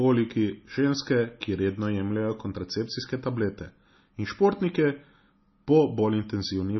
alkoholiki, ženske, ki redno jemljejo kontracepcijske tablete, in športniki po bolj intenzivni